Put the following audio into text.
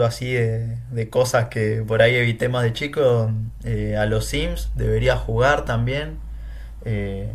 así de, de cosas que por ahí evité más de chico, eh, a los Sims debería jugar también. Eh,